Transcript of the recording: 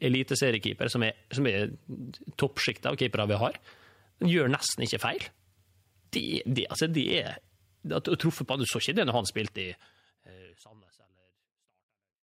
eliteseriekeeper som som er toppsjiktet av keepere vi har. Den gjør nesten ikke feil. Det, det, altså, det er at truffet på Du så ikke det når han spilte i uh, Sandnes eller Start eller